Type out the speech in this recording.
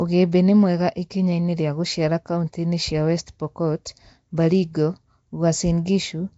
Ũgĩmbĩ nĩ mwega ikinya-inĩ rĩa gũciara kauntĩ-ini cia West Pokot, Baringo, Uasin Gishu,